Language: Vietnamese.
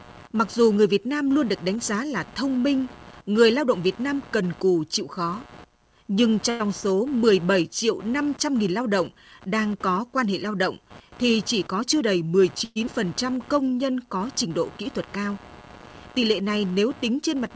Mặc dù người Việt Nam luôn được đánh giá là thông minh, người lao động Việt Nam cần cù chịu khó. Nhưng trong số 17 triệu 500 nghìn lao động đang có quan hệ lao động, thì chỉ có chưa đầy 19% công nhân có trình độ kỹ thuật cao. Tỷ lệ này nếu tính trên mặt